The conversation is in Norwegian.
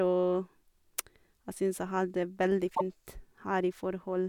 Og jeg syns jeg har det veldig fint her i forhold.